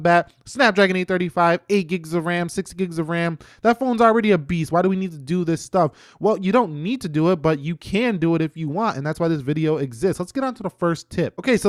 bat, Snapdragon 835, 8 gigs of RAM, 6 gigs of RAM, that phone's already a beast. Why do we need to do this stuff? Well, you don't need to do it, but you can do it if you want, and that's why this video exists. Let's get on to the first tip. Okay, so